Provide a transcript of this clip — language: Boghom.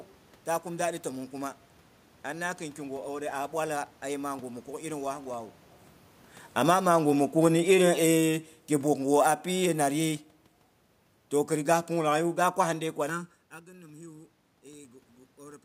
ta kum dadi təmong kuma. Anna khiri ki gu ore a bwala, a ye magu mi kuk irim waa gwawu. Amma magu mi kukni irin ki buuk gu a pi ye nar yei toh khiri ga punglaghai yu, ga kwaha nde kwanang ga nimhi wu aure